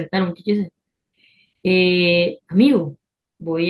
sentada, un muchacho eh, amigo, voy